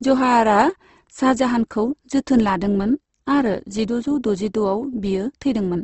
जहाआराआ शाहजहानखौ जोथोन लादोंमोन आरो जिद'जौ दजिद'आव बियो थैदोंमोन।